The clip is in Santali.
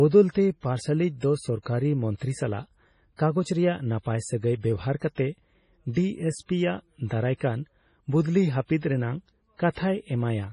ᱵᱚᱫᱚᱞ ᱛᱮ ᱯᱟᱨᱥᱟᱞᱤᱡ ᱫᱚ ᱥᱚᱨᱠᱟᱨᱤ ᱢᱚᱱᱛᱨᱤ ᱥᱟᱞᱟᱜ ᱠᱟᱜᱚᱡ ᱨᱮᱱᱟᱜ ᱱᱟᱯᱟᱭ ᱥᱟᱹᱜᱟᱹᱭ ᱵᱮᱣᱦᱟᱨ ᱠᱟᱛᱮᱫ ᱰᱤ ᱮᱥ ᱯᱤ ᱟᱜ ᱫᱟᱨᱟᱭ ᱠᱟᱱ ᱵᱩᱫᱞᱤ ᱦᱟᱹᱯᱤᱫ ᱨᱮᱱᱟᱜ ᱠᱟᱛᱷᱟᱭ ᱮᱢᱟᱭᱼᱟ